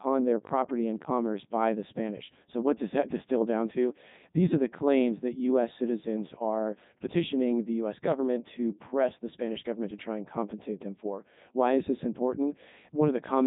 upon their property and commerce by the Spanish. So what does that distill down to? These are the claims that U.S. citizens are petitioning the U.S. government to press the Spanish government to try and compensate them for. Why is this important? One of the common